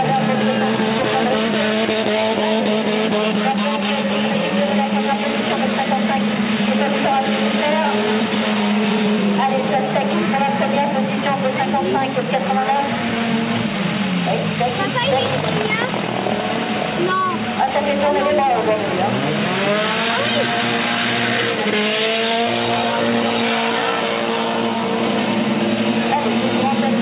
sur 89. Oui, 7, Papa, 7. il est combien Non. Ah, ça fait tourner les balles aujourd'hui. Hein. Ah oui.